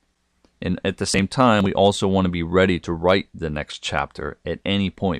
And at the same time, we also want to be ready to write the next chapter at any point